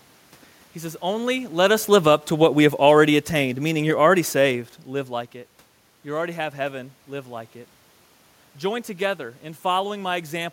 He says, Only let us live up to what we have already attained, meaning you're already saved, live like it. You already have heaven, live like it. Join together in following my example,